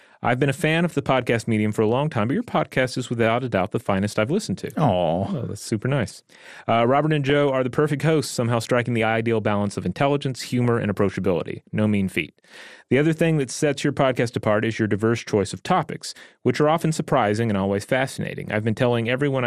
I've been a fan of the podcast medium for a long time, but your podcast is without a doubt the finest I've listened to. Aww. Oh, that's super nice. Uh, Robert and Joe are the perfect hosts, somehow striking the ideal balance of intelligence, humor, and approachability. No mean feat. The other thing that sets your podcast apart is your diverse choice of topics, which are often surprising and always fascinating. I've been telling everyone